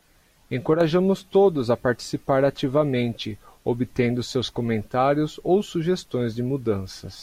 Encorajamos todos a participar ativamente, obtendo seus comentários ou sugestões de mudanças.